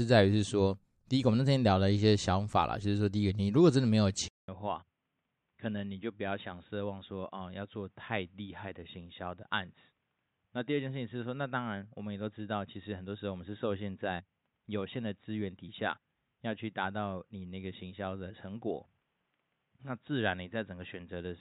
在于是说，第一个，我们那天聊了一些想法啦，就是说，第一个，你如果真的没有钱的话，可能你就不要想奢望说啊，要做太厉害的行销的案子。那第二件事情是说，那当然我们也都知道，其实很多时候我们是受限在有限的资源底下，要去达到你那个行销的成果。那自然你在整个选择的